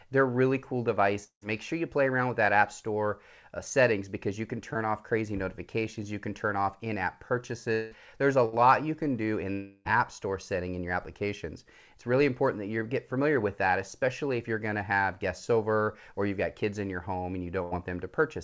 they're really cool devices. Make sure you play around with that App Store uh, settings because you can turn off crazy notifications. You can turn off in-app purchases. There's a lot you can do in App Store setting in your applications. It's really important that you get familiar with that, especially if you're gonna have guests over or you've got kids in your home and you don't want them to purchase